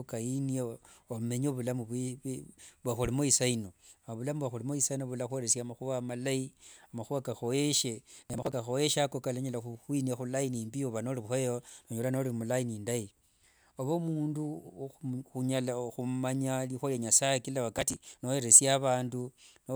okainie, omenye vulamu vwakhulimo isaino. Ovulamu vwakhulimo isaino vwalakhweresia makhua malai, makhua kakhoyeshe. Namakhua kakhoyeshe ako, kalanyala ukhwinia khulaine imbieyo yovanokhuva nonyola oli khulaine indai. Ove mundu unyala khumanya likhua lia nasaye kila wakati noyeresia avandu,